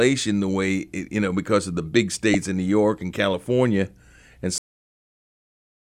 the way it, you know, because of the big states in New York and California, and